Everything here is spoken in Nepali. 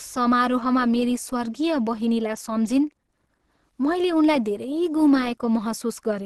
समारोहमा मेरी स्वर्गीय बहिनीलाई सम्झिन्, मैले उनलाई धेरै गुमाएको महसुस गरेँ।